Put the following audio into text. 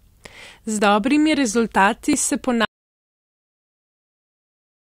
Z dobrimi rezultati se ponašajo